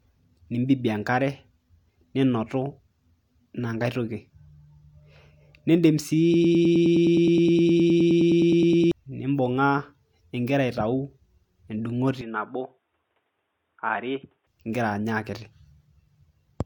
nimbibi enkare ninotu ina nkae toki. Niindim sii nimbung'aa ing'ira aitau endung'oti nabo are ing'ira anya akiti.